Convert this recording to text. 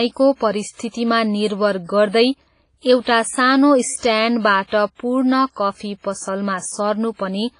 परिस्थितिमा निर्भर गर्दै एउटा सानो स्ट्यान्डबाट पूर्ण कफी पसलमा सर्नु पनि